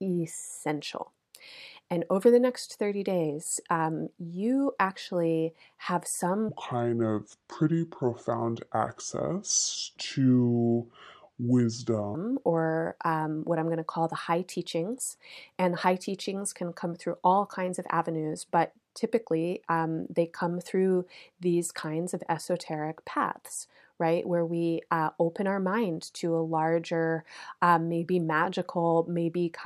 essential. And over the next 30 days, um, you actually have some kind of pretty profound access to wisdom or um, what I'm going to call the high teachings. And high teachings can come through all kinds of avenues, but typically um, they come through these kinds of esoteric paths right where we uh, open our mind to a larger um, maybe magical maybe kind